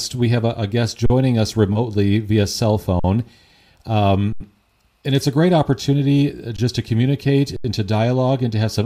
We have a, a, guest joining us remotely via cell phone. Um, and it's a great opportunity uh, just to communicate and to dialogue and to have some